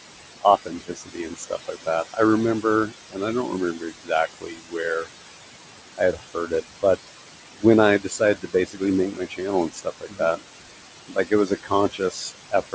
authenticity and stuff like that. I remember, and I don't remember exactly where I had heard it, but when I decided to basically make my channel and stuff like mm-hmm. that, like it was a conscious effort